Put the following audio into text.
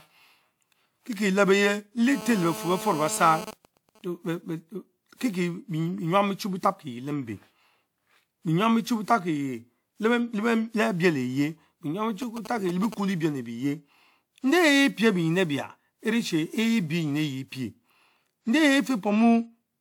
keke elebayie le letel Lebefur befur le bek sarr Keke bemyam bie chy bee tap kieyie le mbe, beryam bie Chu betap kieyeh leh abiel eyie z enyan biecin bie tapkiere le bekwo le biene ebite, nde epie benyin ebia enrichie ebie benyin ebie epieh, nde efie pomn